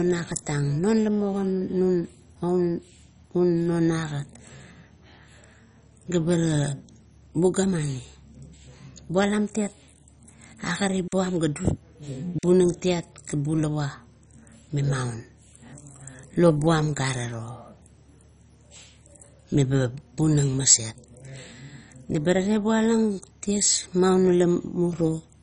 un agat tang, non la mu un non agat gabera bugamani, bulam tiat agarip buam ga dusbong gabunang tiat ga bulawa me maun, lop buam garero, meba bunang maset. Leba late bulang ties aun ula muru